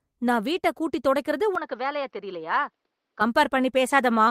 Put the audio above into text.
நான் வீட்டக் கூட்டி தொடைக்கறது உனக்கு வேலையா தெரியலயா... கம்பேர் பண்ணி பேசாதேமா.